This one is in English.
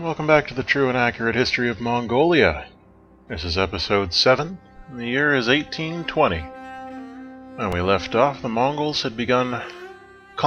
Welcome back to the True and Accurate History of Mongolia. This is episode 7, and the year is 1820. When we left off, the Mongols had begun